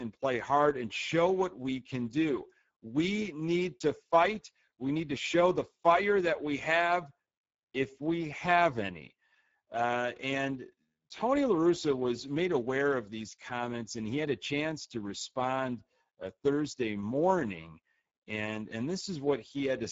and play hard and show what we can do. We need to fight. We need to show the fire that we have if we have any. Uh, and Tony La Russa was made aware of these comments and he had a chance to respond uh, Thursday morning. And, and this is what he had to